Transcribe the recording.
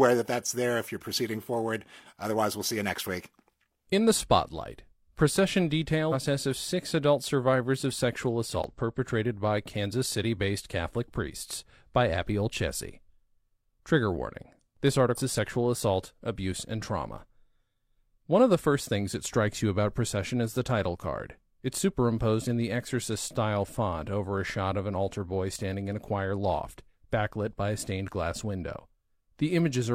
aware that that's there if you're proceeding forward otherwise we'll see you next week in the spotlight procession details process of six adult survivors of sexual assault perpetrated by kansas city-based catholic priests by abby olcese trigger warning this article sexual assault abuse and trauma one of the first things that strikes you about Procession is the title card. It's superimposed in the Exorcist style font over a shot of an altar boy standing in a choir loft, backlit by a stained glass window. The images are